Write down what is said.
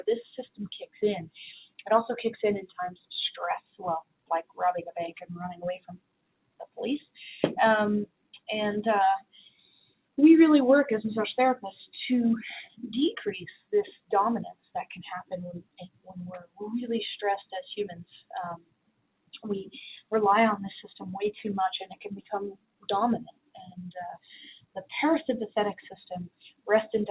this system kicks in. It also kicks in in times of stress, well, like robbing a bank and running away from the police. Um, and uh, we really work as massage therapists to decrease this dominance that can happen when, when we're really stressed as humans. Um, we rely on this system way too much and it can become dominant. And uh, the parasympathetic system, rest and